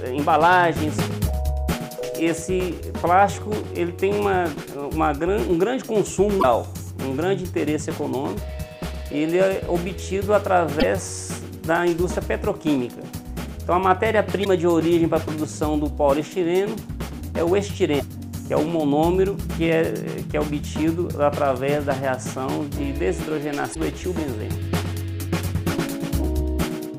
embalagens. Esse plástico ele tem uma, uma um grande consumo mundial, um grande interesse econômico. Ele é obtido através da indústria petroquímica. Então a matéria-prima de origem para a produção do poliestireno é o estireno que é o monômero que é, que é obtido através da reação de desidrogenação do etilbenzeno.